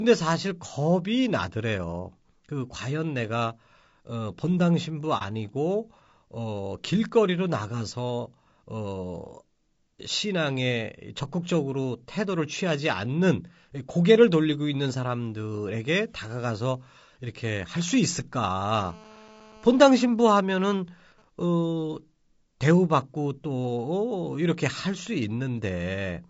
근데 사실 겁이 나더래요 그 과연 내가 어, 본당 신부 아니고 어, 길거리로 나가서 어, 신앙에 적극적으로 태도를 취하지 않는 고개를 돌리고 있는 사람들에게 다가가서 이렇게 할 수 있을까? 본당 신부 하면은 어 대우받고 또 이렇게 할 수 있는데